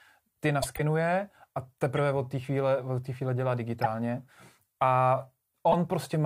ty naskenuje a teprve od té chvíle, od té chvíle dělá digitálně. A on prostě